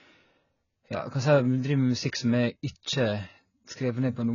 Ja, du kan si at vi driver med musikk som er ikke skrevet ned på